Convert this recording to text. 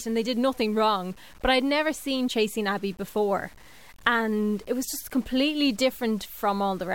and they did nothing wrong, but I'd never seen Chasing Abbey before. And it was just completely different from all the